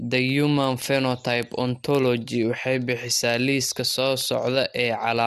The Human Phenotype Ontology waxay bixisaa liiska soo socda ee